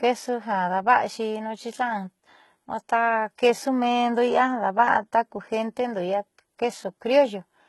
queso ja daava'axi nochixtlán o ta queso meendo ja daava'a ku gentendo la queso criollo